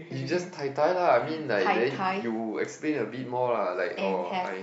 you just tai-tai lah I mean like then you explain a bit more lah like oh